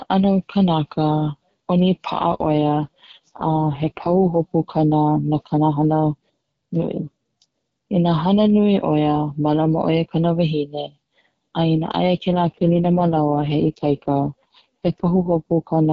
'ano kanaka onipa'a 'oia a he pahu hopu kana no kana hana nui, i na hana nui 'oia malama kana wahine a ina aia kela pilina ma laua he ikaika he pahu hopu kona